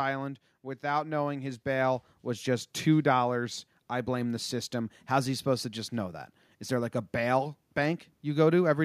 Island without knowing his bail was just two dollars I blame the system. How's he supposed to just know that? Is there like a bail bank you go to every